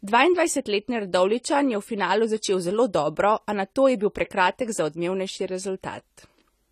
Dvaindvajsetletni Radovljičan je v finalu začel zelo dobro, a nato bil prekratek za odmevnejši rezultat.